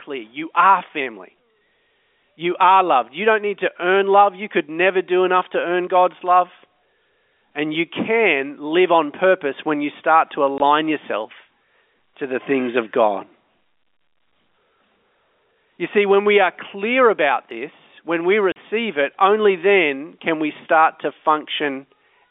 clear. You are family. You are loved. You don't need to earn love. You could never do enough to earn God's love. And you can live on purpose when you start to align yourself to the things of God. You see, when we are clear about this, when we receive it, only then can we start to function